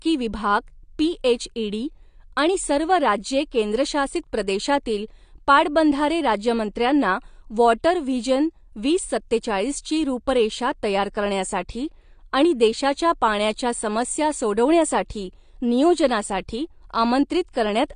विभाग पीएचइडी आणि सर्व राज्ये केंद्रशासित प्रदेशातील पाटबंधारे राज्यमंत्र्यांना व़ॉटर व्हिजन वीस सत्तेचाळीसची रूपरेषा तयार करण्यासाठी आणि देशाच्या पाण्याच्या समस्या सोडवण्यासाठी नियोजनासाठी आमंत्रित करण्यात